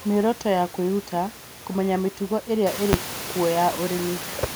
Mĩoroto ya kwĩruta: kũmenya mĩtugo ĩrĩa ĩrĩ kuo ya ũrĩmi.